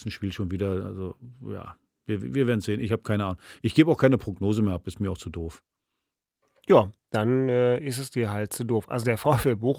Spiel schon wieder. Also ja, wir, wir werden sehen. Ich habe keine Ahnung. Ich gebe auch keine Prognose mehr ab, ist mir auch zu doof. Ja, dann äh, ist es dir halt zu doof. Also der VfL